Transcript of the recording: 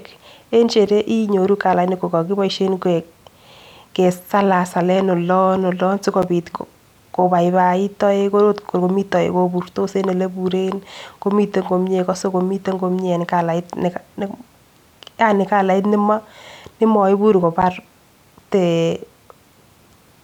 en Sheree inyoruu kalait nii ko kokiboishen koik kesalasalen olon olon sikopit kobaibait toek kor ot komii toek koburtos en oleibure komiten komie kose komiten komie en kalait neka nemo yaani kalait nemo nemoibur kobar thee.